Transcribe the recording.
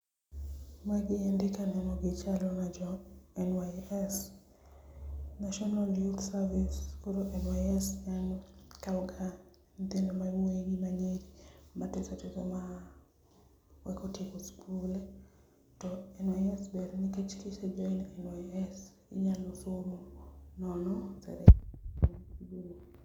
magi endi kaneno gi chalo na jo NYS, National Youth Service, koro NYS en okawga nyithindo ma yawuoy gi manyiri matiso tiso ma koka otieko skul to NYS ber nikech ka ise join NYS to inyalo somo nono